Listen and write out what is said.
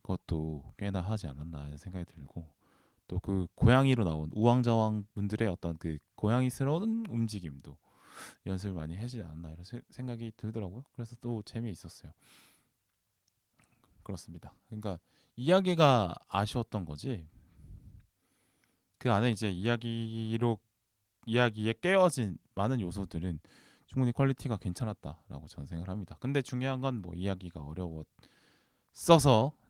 그것도 꽤나 하지 않았나 하는 생각이 들고 또그 고양이로 나온 우왕좌왕 분들의 어떤 그 고양이스러운 움직임도 연습을 많이 하지 않았나 이런 세, 생각이 들더라고요. 그래서 또 재미있었어요. 그렇습니다. 그러니까 이야기가 아쉬웠던 거지. 그 안에 이제 이야기로 이야기에 깨어진 많은 요소들은 충분히 퀄리티가 괜찮았다라고 저는 생각을 합니다. 근데 중요한 건 뭐 이야기가 어려웠어서